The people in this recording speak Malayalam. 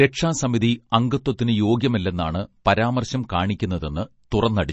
രക്ഷാസമിതി അംഗത്വത്തിനു യോഗ്യമല്ലെന്നാണ് പരാമർശം കാണിക്കുന്നതെന്ന് തുറന്നടിച്ചു